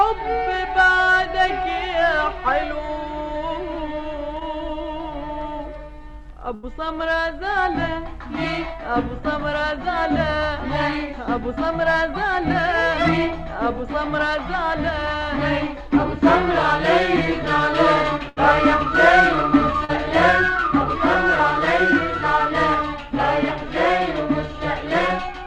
ابو سمرة زالة ابو سمرة زالة ابو سمرة زالة ابو سمرة زالة ابو سمرة